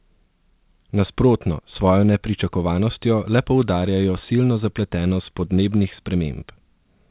Nasprotno, s svojo nepričakovanostjo le poudarjajo silno zapletenost podnebnih sprememb.